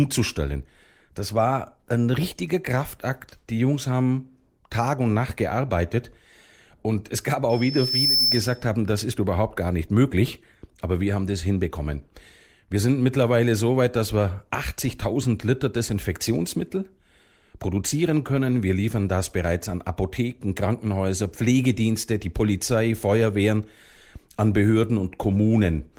umzustellen. Das war ein richtiger Kraftakt. Die Jungs haben Tag und Nacht gearbeitet. Und es gab auch wieder viele, die gesagt haben, das ist überhaupt gar nicht möglich. Aber wir haben das hinbekommen. Wir sind mittlerweile so weit, dass wir 80.000 Liter Desinfektionsmittel produzieren können. Wir liefern das bereits an Apotheken, Krankenhäuser, Pflegedienste, die Polizei, Feuerwehren, an Behörden und Kommunen.